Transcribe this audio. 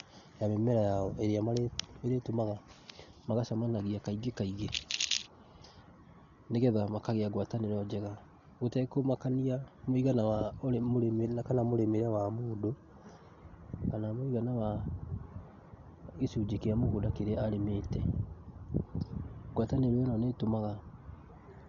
ya mĩmera yao ĩrĩa ĩrĩtũmaga magacemanagia kaingĩ kaingĩ nĩgetha makagĩa ngwatanĩro njega, gũtekũmakania mũigana wa kana mũrĩmĩre wa mũndũ kana mũigana wa gĩcunjĩ kĩa mũgũnda kĩrĩa arĩmĩte. Ngwatanĩro ĩno nĩ ĩtũmaga